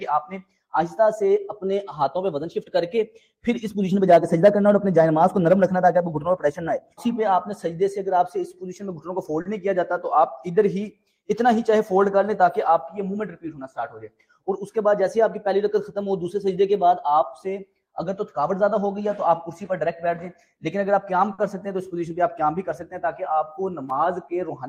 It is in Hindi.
कि आपने आहिस्ता से अपने हाथों पे वजन शिफ्ट करके फिर इस पोजीशन पे जाकर सजदा करना और अपने जायनमाज को नरम रखना ताकि आपको घुटनों पर प्रेशर ना आए इसी पे आपने सजदे से अगर आपसे इस पोजीशन में घुटनों को फोल्ड नहीं किया जाता तो आप इधर ही इतना ही चाहे फोल्ड कर लें ताकि आपकी ये मूवमेंट रिपीट होना स्टार्ट हो जाए और उसके बाद जैसे आपकी पहली रकत खत्म हो दूसरे सजदे के बाद आपसे अगर तो थकावट ज़्यादा हो गई है तो आप कुर्सी पर डायरेक्ट बैठ जाए लेकिन अगर आप क्याम कर सकते हैं तो इस पोजीशन पर आप क्याम भी कर सकते हैं ताकि आपको नमाज के रूहानी